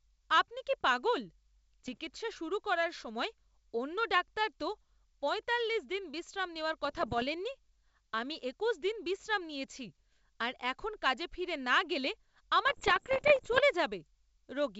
আপনি কি পাগল? চিকিৎসা শুরু করার সময় অন্য ডাক্তার তো পয়তাল্লিশ দিন বিশ্রাম নেওয়ার কথা বলেননি! আমি একুশ দিন বিশ্রাম নিয়েছি আর এখন কাজে ফিরে না গেলে আমার চাকরিটাই চলে যাবে। রোগী